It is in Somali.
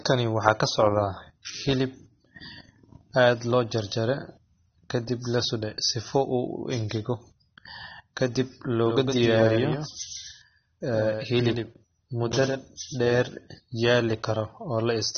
Halkani waxa ka socda hilib aad loo jar jare kadib lasoo leeyah sifo uu u ingego. Kadib lagu diyaariyo, ah, hilib muddo dheer yaali karo oo la